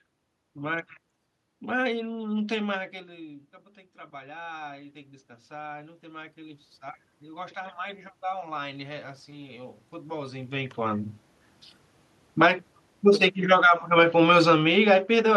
Mas não não tem mais aquele. Acabou tem que trabalhar e tem que descansar, não tem mais aquele saco. Eu gostava mais de jogar online, re- assim, eu, futebolzinho de vez em quando. Mas você que jogava mais com meus amigos, aí perdeu